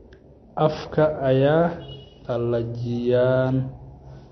Afka ayay qalajiyaan.